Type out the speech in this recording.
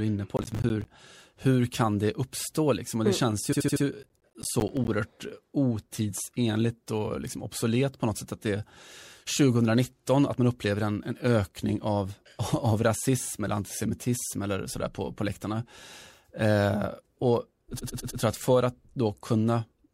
du är inne på. Liksom hur, hur kan det uppstå? Liksom? Och det mm. känns ju så oerhört otidsenligt och liksom obsolet på något sätt att det är 2019 att man upplever en, en ökning av, av rasism eller antisemitism eller sådär på, på läktarna. Eh, och jag tror att för att då kunna